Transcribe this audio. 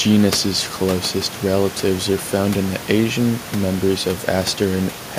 genus's closest relatives are found in the Asian members of "Aster" and